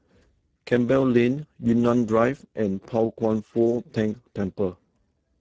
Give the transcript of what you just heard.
Campbell Lane Yunnan Drive and Pao Kwan Foh Tang Temple